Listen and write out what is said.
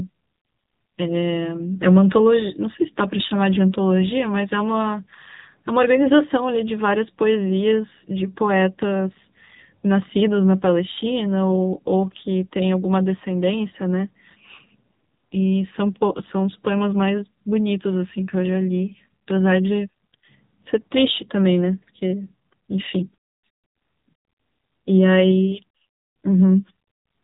É é uma antologia, não sei se dá pra chamar de antologia, mas é uma, é uma organização ali de várias poesias de poetas nascidos na Palestina ou, ou que têm alguma descendência, né? E são, po- são os poemas mais bonitos, assim, que eu já li. Apesar de Isso é triste também, né? Porque, enfim. E aí. uhum.